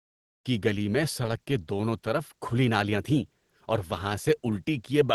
گاؤں کی گلی میں سڑک کے دونوں طرف کھلی نالیاں تھیں اور وہاں سے الٹی کیے